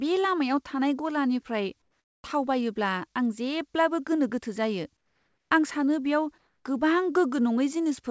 बे लामायाव थानाय गलानिफ्राय थाव बायोब्ला आं जेब्लाबो गोनो गोथो जायो। आं सानो बेयाव गोबां गोग्गो नङै जिनिसफोर